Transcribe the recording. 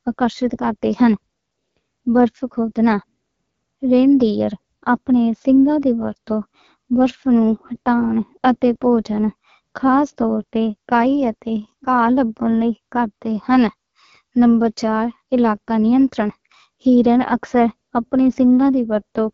اکشمت کردے ہن۔ برف کھودناں، رینڈیئر اپنے سنگھاں تے برف نوں ہٹا کے بوجن، خاص طور تے کائی اتے کلبُرن، کردے ہن۔ نمبر چار علاقہ نینترن، ہرن اکثر اپنے سنگھاں دے ورتے